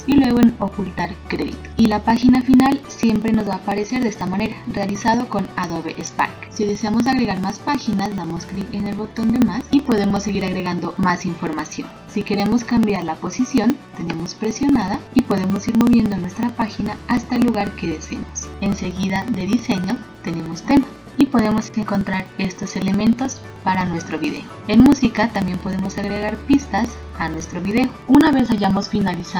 y luego en ocultar crédito. Y la página final siempre nos va a aparecer de esta manera, realizado con Adobe Spark. Si deseamos agregar más páginas, damos clic en el botón de más y podemos seguir agregando más información. Si queremos cambiar la posición, tenemos presionada y podemos ir moviendo nuestra página hasta el lugar que deseemos. Enseguida de diseño tenemos tema y podemos encontrar estos elementos para nuestro video. En música también podemos agregar pistas a nuestro video. Una vez hayamos finalizado